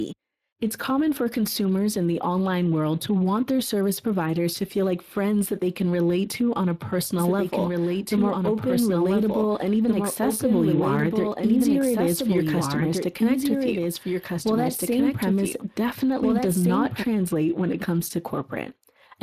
It's common for consumers in the online world to want their service providers to feel like friends that they can relate to on a personal level. The more open, relatable, and even accessible you are, the easier it is for your customers to connect with you. Well, that same premise definitely does not translate when it comes to corporate.